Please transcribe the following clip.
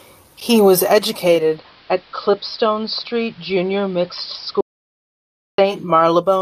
He was educated at Clipstone Street Junior Mixed School Saint Marylebone